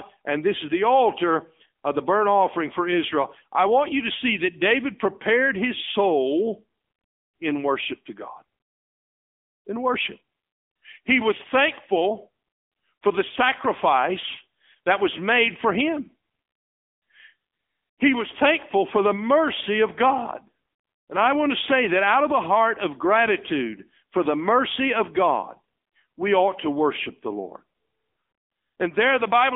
and this is the altar of the burnt offering for Israel. I want you to see that David prepared his soul in worship to God. In worship. He was thankful for the sacrifice that was made for him. He was thankful for the mercy of God. And I want to say that out of a heart of gratitude for the mercy of God, we ought to worship the Lord. And there the Bible